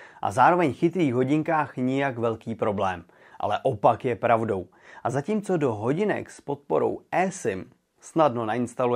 a zároveň chytrých hodinkách nijak velký problém – ale opak je pravdou. A zatímco do hodinek s podporou eSIM snadno nainstalujete